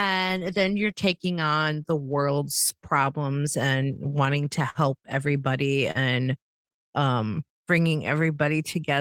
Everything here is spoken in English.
And then you're taking on the world's problems and wanting to help everybody and um, bringing everybody together